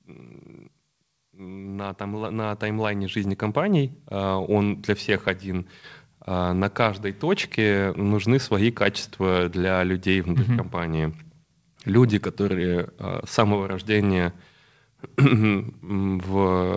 на, там, на таймлайне жизни компаний а, он для всех один. А, на каждой точке нужны свои качества для людей внутри компании. Люди, которые с самого рождения в